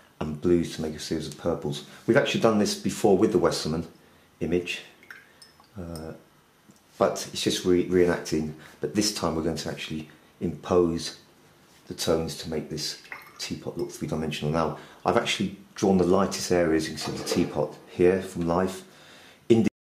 and blues to make a series of purples. We've actually done this before with the Westerman image, uh, but it's just re reenacting. But this time we're going to actually impose the tones to make this teapot look three-dimensional. Now, I've actually drawn the lightest areas, you can see the teapot here from life, indicating